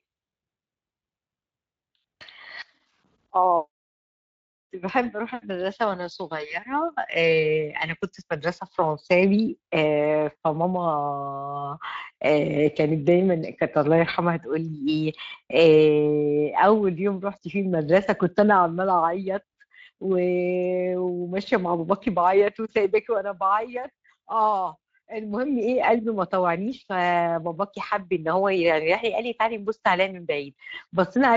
اه كنت بحب أروح المدرسة وأنا صغيرة آه، أنا كنت في مدرسة فرنساوي آه، فماما آه، كانت دايما كانت الله يرحمها تقول لي إيه آه، أول يوم رحت فيه المدرسة كنت أنا عمالة أعيط و- وماشية مع باباكي بعيط وسايباكي وأنا بعيط آه المهم إيه قلبي ما طوعنيش فباباكي حب إن هو يعني راح قال لي تعالي نبص عليها من بعيد بصينا